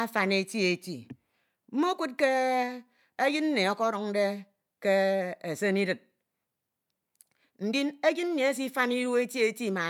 afan eti eti. Mekud ke eyin nni ọkọdunda ke esen idid ndin eyin nni esifan Idu eti eti ma